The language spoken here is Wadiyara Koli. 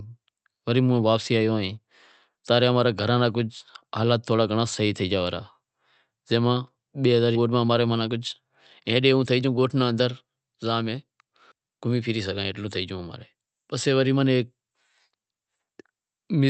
وری موں واپسی آیو تاں رے ماں رے گھراں را حٓلات کجھ ماناں صحیح تھئے گیا، بئے ہزار بوڈ رے اندر ایڈے ہوں تھے گیو گوٹھ رے اندر گاں میں کوئی فری ناں سگھاں، پسے ماناں وری